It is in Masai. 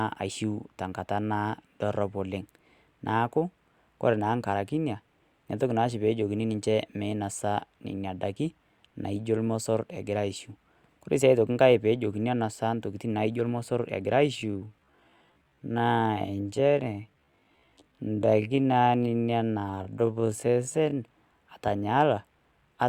aishiu nenkata dorop oleng` neeku koree naa nkaraki ina entoki naa oshi peejokini ninche meinasa nena daikkin naijo irmosor egira aishiu oree sii engae aitoki peejokini enasa intokiting` naijo irmosor egira aishiu naa nchere indaikin naa nena naadup osesen atanyaala